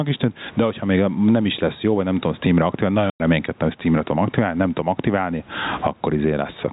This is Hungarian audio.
is tűnt, de hogyha még nem is lesz jó, vagy nem tudom Steamre aktiválni, nagyon reménykedtem, hogy Steamre tudom aktiválni, nem tudom aktiválni, akkor izé lesz,